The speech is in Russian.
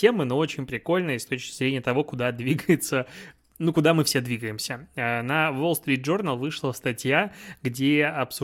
темы, но очень прикольной с точки зрения того, куда двигается ну, куда мы все двигаемся. Э, на Wall Street Journal вышла статья, где